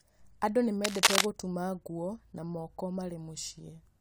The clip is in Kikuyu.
Andũ nĩ mendete gũtuma nguo na moko marĩ mũciĩ.